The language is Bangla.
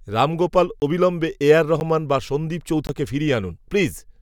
রামগোপাল, অবিলম্বে এ, আর রহমান, বা সন্দীপ চৌথাকে ফিরিয়ে আনুন, প্লিজ